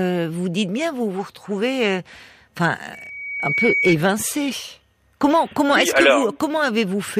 euh, vous dites bien, vous vous retrouvez, euh, enfin, un peu évincé. Comment comment comment avez-vous fait